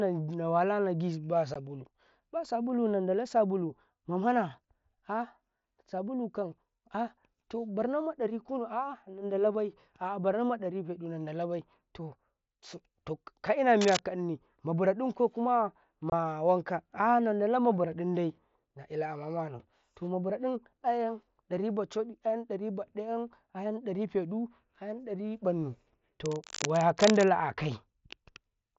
na wahala nagi ba sabulu, ba sabulu nadala sabulu mamana a sabulu kam a toh barma dari kunu a nandalabai to barrin dari feɗu landanbai barrina dori fuɗu kaina mayakane mubuɗu ke kuma na wanka a landalana buraɗun yanawalanau to mubaroɗun ayan dari balodi ayan dari baɗu ayan ɓannu